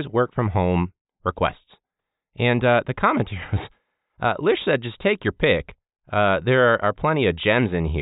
work from home requests. And uh, the comment here was uh, Lish said, just take your pick. Uh, there are, are, plenty of gems in here